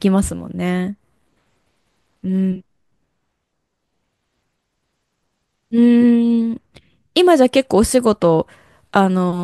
きますもんね。うんうーん。今じゃ結構お仕事、あ